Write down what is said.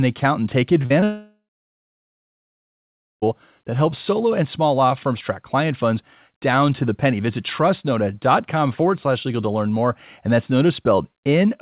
accountant. Take advantage tool that helps solo and small law firms track client funds down to the penny. Visit trustnota.com forward slash legal to learn more. And that's Nota spelled N